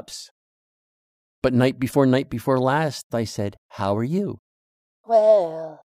ups. But night before night before last, I said, How are you? Well,